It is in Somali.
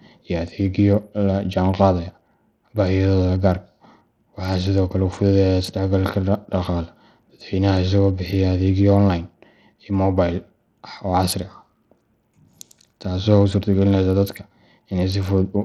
iyo adeegyo la jaanqaadaya baahiyahooda gaarka ah. Waxa kale oo uu fududeeyaa isdhexgalka dhaqaale ee dadweynaha, isagoo bixiya adeegyo online iyo mobile ah oo casri ah, taasoo u suurtagelineysa dadka inay si fudud ugu